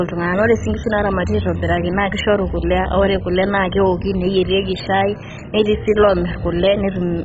iltunganak .ore sii nkishu naramati aitobiraki naa kishoru kule.